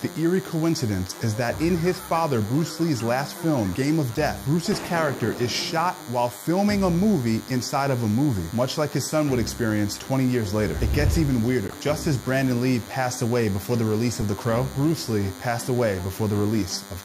The eerie coincidence is that in his father Bruce Lee's last film, Game of Death, Bruce's character is shot while filming a movie inside of a movie, much like his son would experience 20 years later. It gets even weirder. Just as Brandon Lee passed away before the release of The Crow, Bruce Lee passed away before the release of